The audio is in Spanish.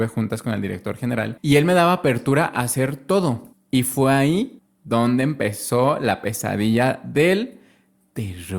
juntas con el director general, y él me daba apertura a hacer todo. Y fue ahí donde empezó la pesadilla del terror.